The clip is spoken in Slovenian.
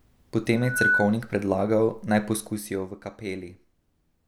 Potem je cerkovnik predlagal, naj poskusijo v kapeli.